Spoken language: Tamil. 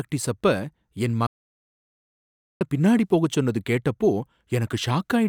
பிராக்டிஸ் அப்ப என் பின்னாடி போகச் சொன்னது கேட்டப்போ எனக்கு ஷாக்காயிடுச்சு